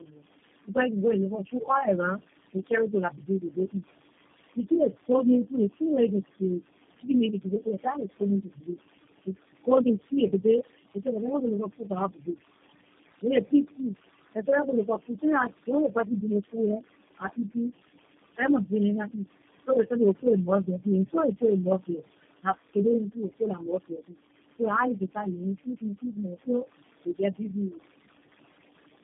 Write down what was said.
mouth because a can go a look for food all around a carry to la baby to go eat you see ley goat neh too ley same way a can ley chicken neh can do it too la jeh how ley goat neh can do it ley goat can see a baby ley say but then leh go look for food for our baby then ley pig too ley say leh go look for food since ou- so ley person bring ley food here I eating leh my baby neh come eat so la she will put a month the too and soona a put a month the la baby neh too will put la mouth the too so la how ley can start learning small small small until ley get big big with it